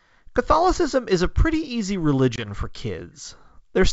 Catholicism is a pretty easy religion for kids. There's